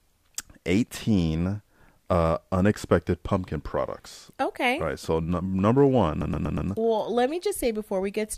eighteen uh, unexpected pumpkin products. Okay. All right. So number one. Well, let me just say before we get